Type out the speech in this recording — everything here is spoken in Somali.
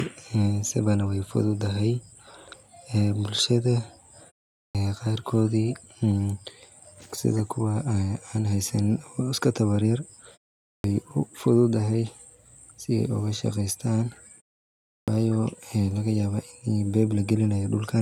ee siba na way u fududahay ee bulshada qarkoodi sida kuwa an haysanin oo iska tabarta yar way u fududahay si ay oga shaqeeystan oo laga yaba ini pipe lagelinayo dhulkan